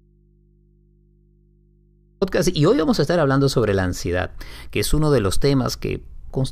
podcast y hoy vamos a estar hablando sobre la ansiedad, que es uno de los temas que